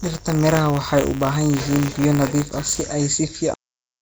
Dhirta miraha waxay u baahan yihiin biyo nadiif ah si ay si fiican